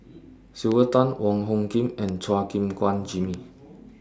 Sylvia Tan Wong Hung Khim and Chua Gim Guan Jimmy